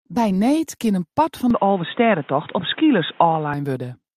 By need kin in part fan de Alvestêdetocht op skeelers ôflein wurde.